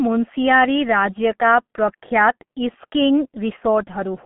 मुन्सियारी राज्यका प्रख्यात स्किइङ रिसोर्टहरू